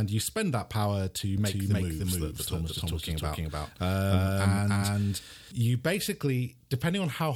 you spend that power to make the moves that, that Tom was just talking about. Um, and you basically, depending on how